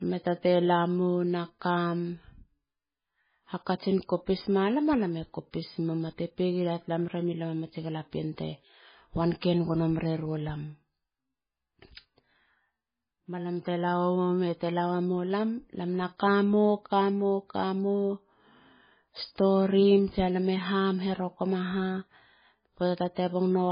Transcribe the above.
Lam e tatei lamo na kam. hakatsin kopis malam. a lam e kopis muma te pegila tala meremi lam a mats galapien te wanken gono mererolam. balam tela wamo mete lawemo lam. lam na kamo. kamo. storim tsia lam e ham. lame herokoma ha. poata tala te bong nowa